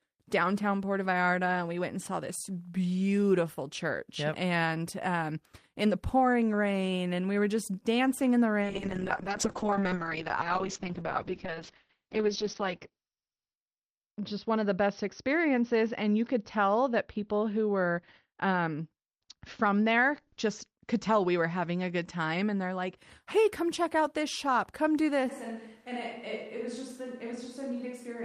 downtown Puerto Vallarta and we went and saw this beautiful church yep. and um, in the pouring rain and we were just dancing in the rain and th- that's a core memory that I always think about because it was just like just one of the best experiences and you could tell that people who were um, from there just could tell we were having a good time and they're like hey come check out this shop come do this and and it it, it was just the it was just a neat experience so